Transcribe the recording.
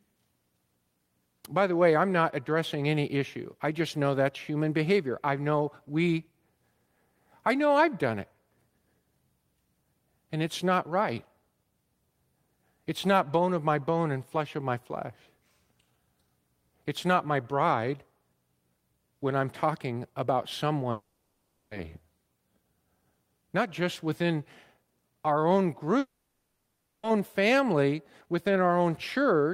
By the way, I'm not addressing any issue. I just know that's human behavior. I know we I know I've done it. And it's not right. It's not bone of my bone and flesh of my flesh. It's not my bride when I'm talking about someone way. Not just within our own group, own family, within our own church.